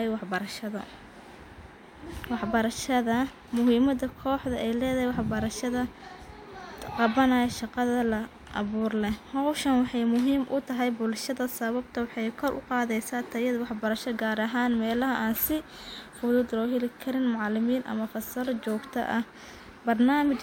wax barshada. Wax barshada muhiimada kooxda ay ledahay wax barshada waa qabanayo shaqadha aboor leeh. Hawshaan waxay muhiim u tahay bulshada sababto waxay koor uqadheysa tayadha wax barsho gaar ahaan melaha an si fudud loo heli kariin macalamin ama fasalo joogta aah. Barnamij